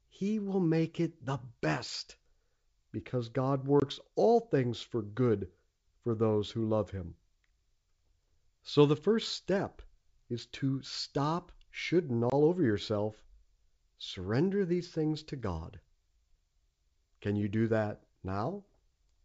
He will make it the best. Because God works all things for good for those who love Him. So the first step is to stop shouldn't all over yourself. Surrender these things to God. Can you do that now?